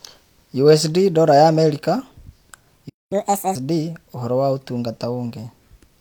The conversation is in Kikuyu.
USD Dola ya Amerika ya Amerika USSD Ũhoro wa Ũtungata Ũngĩ